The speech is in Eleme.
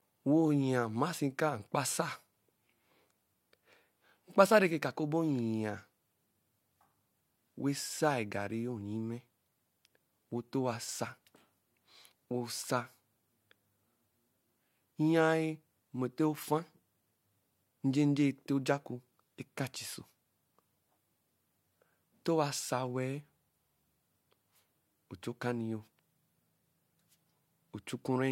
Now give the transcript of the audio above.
Wɛ oyia mmasi kaa mkpasa; mkpasa nẹ ka kɛ mpio yia, wẹ sai garri yo nnyimẹ. Wɛ ntɔ owa sa, wɛ osa, yiyain mɛ ete pfa njenje ete ojaku ekachi oso. Ntɔ owa sa-wɛ-ẹ ochu okani yo. ochu ekure